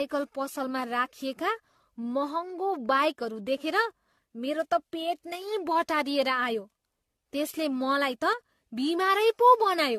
Cycle पसलमा राखिएका महँगो बाइकहरू देखेर मेरो त पेट नै बटारिएर आयो। त्यसले मलाई त बिमारै पो बनायो।